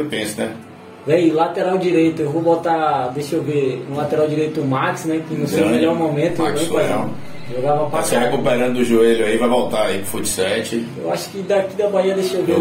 Jacuipense, né? Véi, lateral direito, eu vou botar, deixa eu ver, no lateral direito o Max, né? Que no grande. seu melhor momento. Max vem, né, Jogava pra tá se recuperando do joelho aí, vai voltar aí pro futsal. Eu acho que daqui da Bahia, deixa eu ver.